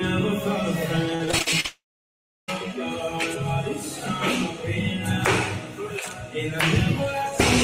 Never thought of that. And I never